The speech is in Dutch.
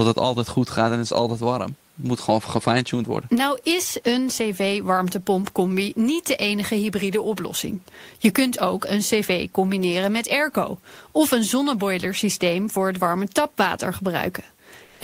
dat het altijd goed gaat en het is altijd warm. Het moet gewoon gefine-tuned worden. Nou is een CV-warmtepomp-combi niet de enige hybride oplossing. Je kunt ook een CV combineren met airco of een zonneboilersysteem voor het warme tapwater gebruiken.